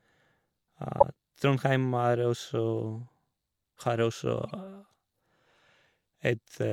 Trondheim er også har også et